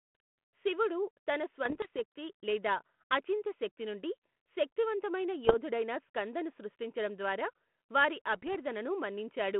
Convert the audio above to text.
శివుడు, తన స్వంత శక్తి లేదా అచింత్య శక్తి నుండి శక్తివంతమైన యోధుడైన స్కందను సృష్టించడం ద్వారా వారి అభ్యర్థనను మన్నించాడు.